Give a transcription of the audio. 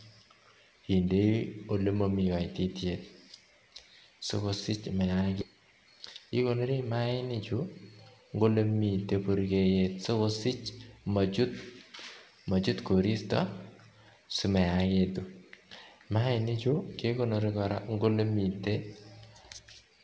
idei olemomi koitityet sikosich mayainik Chu ko ele miten burkeyet asimochut koristoi mainik Chu kekonori kora